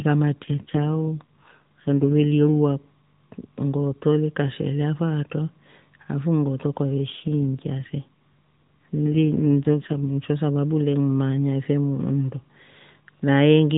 welikamatia chao, shandu welirua ng'- ng'oto likashelya faato alafu ng'oto ukameshiingya se nli- cho sababu le kumanya ife mmndo, na eengi